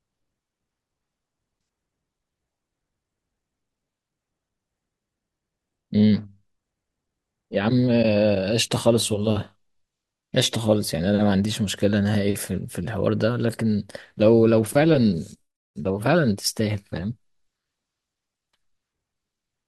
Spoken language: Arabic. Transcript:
امم يا عم آه، قشطة خالص والله قشطة خالص يعني أنا ما عنديش مشكلة نهائي في في الحوار ده لكن لو لو فعلا لو فعلا تستاهل فاهم